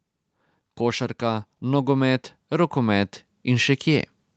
Košarka, nogomet, rokomet in še kje...